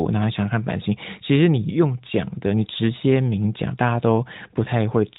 然后想要看版型，其实你用讲的，你直接明讲，大家都不太会